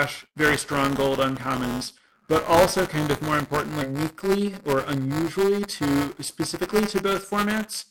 very strong gold on commons, but also kind of more importantly uniquely or unusually to specifically to both formats.